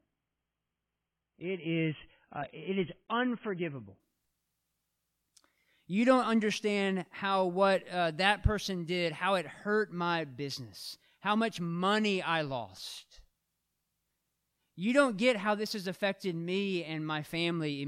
It is, uh, it is unforgivable. You don't understand how what uh, that person did, how it hurt my business, how much money I lost. You don't get how this has affected me and my family